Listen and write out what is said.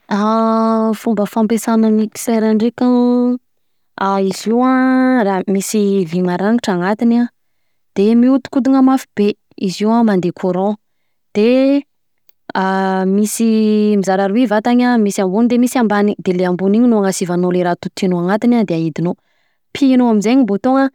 An fomba fampiasana mixeur ndreka an, izy io an misy vy marangitra anatiny an: de mihidikodina mafy be izy io an, mandeha courant, de an misy mizara roy vatany de misy ambony de mis ambany de le ambony, de le ambony iny no anasivanao le raha totoinao de ahidinao, pihinao aminzegny bouton an,